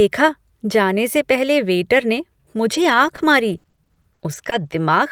देखा? जाने से पहले वेटर ने मुझे आँख मारी। उसका दिमाग